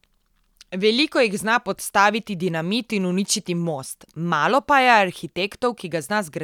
Veliko jih zna podstaviti dinamit in uničiti most, malo pa je arhitektov, ki ga zna